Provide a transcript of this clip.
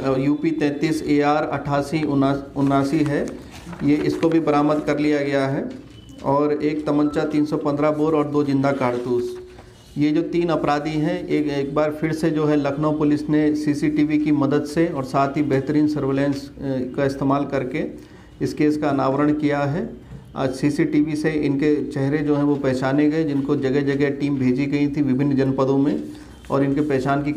U P तैंतीस A R अठासी उनासी है ये इसको भी बरामद कर लिया गया है और एक तमंचा 315 बोर और दो जिंदा कारतूस ये जो तीन अपराधी हैं एक एक बार फिर से जो है लखनऊ पुलिस ने सीसीटीवी की मदद से और साथ ही बेहतरीन सर्वेलेंस का इस्तेमाल करके इस केस का अनावरण किया है आज सीसीटीवी से इनके चेहरे जो हैं वो पहचाने गए जिनको जगह जगह टीम भेजी गई थी विभिन्न जनपदों में और इनके पहचान की